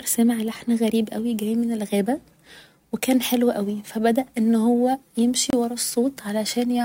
سمع لحن غريب اوي جاي من الغابة و كان حلو اوي فبدأ ان هو يمشي ورا الصوت علشان